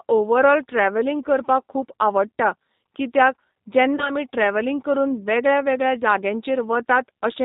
overall travelling करपाक खूब आवडटा कित्याक जेन्ना आमी ट्रॅवलिंग करून वेगळ्या वेगळ्या जाग्यांचेर वतात, अशे